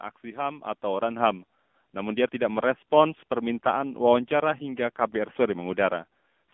aksi HAM atau RANHAM. Namun dia tidak merespons permintaan wawancara hingga KBR sore mengudara.